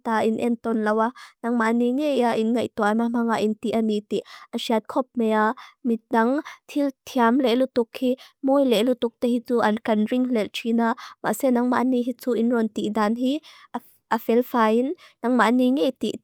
mita, in enton lawa, nang ma ni nge ia, in enton lawa. Ma nga in tia ni ti, asiat kop mei a, mita nang, til tiam leilutuk hi, mui leilutuk te hitu an kan ring lel china, ma se nang ma ni hitu in rong ti dan hi, a fil fain, nang ma ni nge ti,